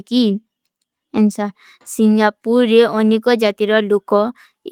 କୀ। ଅନ୍ଛା, ସିଂଗାପୂର ରେ ଅନିକା ଜାତିରା ଲୋକୋ